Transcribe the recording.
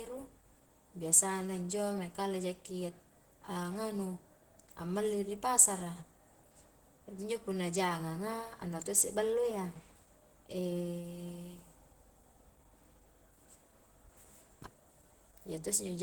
beru, biasanna injo mae kale jaki anganu. a malli ri pasara, injo punna jangang a anu to isse ballo iya, iya to isse inno